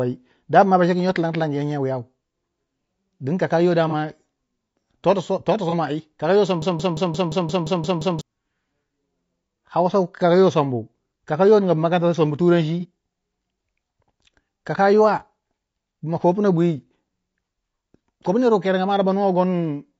wei dabu ma ba cekinyo tilang tilang yo nyang wiyau ding kakayiwa dama toti soma ai, kaka yiwa sombu hausa kakaa yiwa sombu, kaka yiwa nigambu makaranta ya turanci, kakayiwa bu ma kogu bwi kobu ner wu keranga ma ana ba nuwe gon